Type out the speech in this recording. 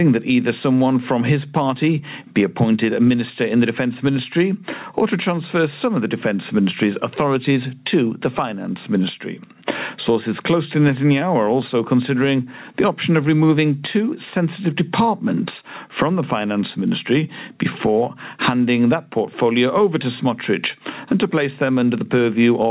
that either someone from his party be appointed a minister in the defence ministry or to transfer some of the defence ministry's authorities to the finance ministry. Sources close to Netanyahu are also considering the option of removing two sensitive departments from the finance ministry before handing that portfolio over to Smotrich and to place them under the purview